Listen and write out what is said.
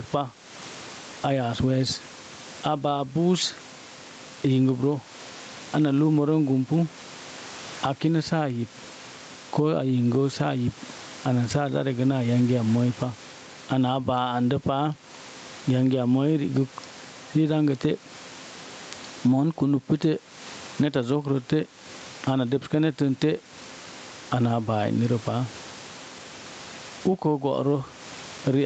pa ayaas wees a baa buus yingəbrə ana lumoren gumpu akinə saa yippa ko a yingə saa yip ana saa zaa reg na yangi mọói pa yangi mooi i rigək səi zaugə te’ mon i rigək səi zaugə te’ mon kunup pu te’ neta zokrat te’ ana dəbska nettən te’ aa baa renirə pa bo go'rə